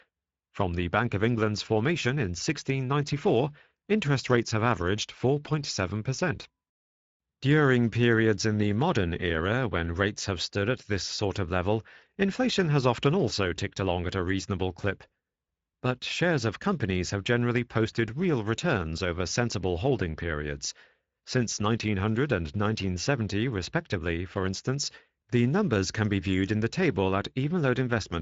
From the Bank of England's formation in 1694, interest rates have averaged 4.7%. During periods in the modern era when rates have stood at this sort of level, inflation has often also ticked along at a reasonable clip. But shares of companies have generally posted real returns over sensible holding periods, since 1900 and 1970, respectively, for instance, the numbers can be viewed in the table at evenlodeinvestment.com.